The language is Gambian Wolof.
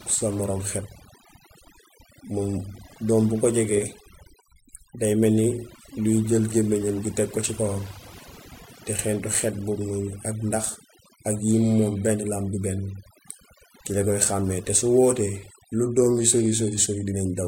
sa moroom xet. Moom doom bu ko jegee, day mel ni day jël gémmiñam bi teg ko ci kawom de xeeñtu xet boobu noonu ak ndax ak yim moom benn laam du benn. Ci la koy xàmmee, te su wootee, lu doom yi sori sori dinañ daw